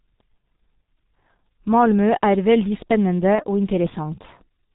- Malmö er veldig spennende og interessant.